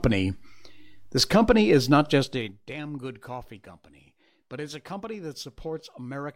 company. This company is not just a damn good coffee company, but it's a company that supports American